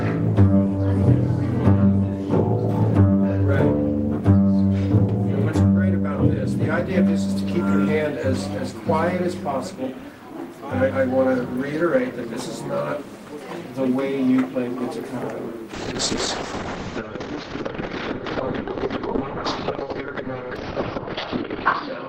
possible. I, I want to reiterate that this is not the way you play pizzicato. This is the, the, the, the lowest level ergonomic approach to making a sound.